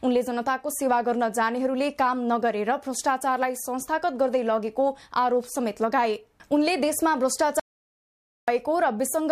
उनले जनताको सेवा गर्न जानेहरूले काम नगरेर भ्रष्टाचारलाई संस्थागत गर्दै लगेको आरोप समेत लगाए उनले देशमा भ्रष्टाचार भएको र विसङ्गति